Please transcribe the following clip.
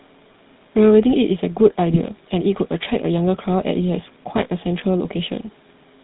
renovating it is a good idea and it could attract a younger crowd as it has quite a central location